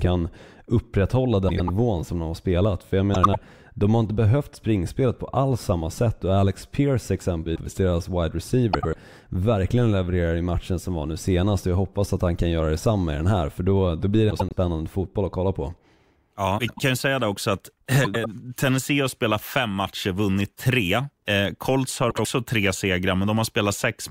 kan upprätthålla den nivån som de har spelat. För jag menar, de har inte behövt springspelet på alls samma sätt och Alex Pierce exempelvis, deras wide receiver, verkligen levererar i matchen som var nu senast och jag hoppas att han kan göra detsamma i den här för då, då blir det ändå spännande fotboll att kolla på. Ja, vi kan ju säga det också att eh, Tennessee har spelat fem matcher, vunnit tre. Eh, Colts har också tre segrar, men de har spelat sex